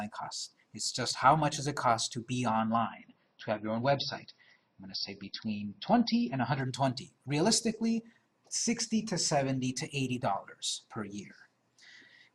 costs. It's just how much does it cost to be online, to have your own website. I'm going to say between 20 and 120. Realistically, 60 to 70 to 80 dollars per year